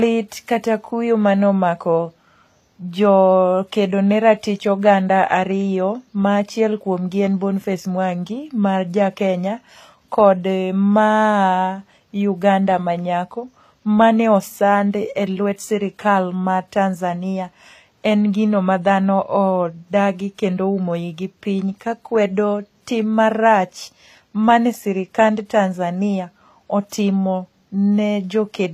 lit, kata kuyo mane omako jokedo ne ratich oganda ariyo ma achiel kuom gi en Boniface Mwangi ma ja Kenya kod maa Uganda manyako mane osandi e lwet sirkal mar Tanzania. En gino ma dhano odagi, kendo oumo ii gi piny, ka kwedo tim marach mane sirikand Tanzania otimo ne joked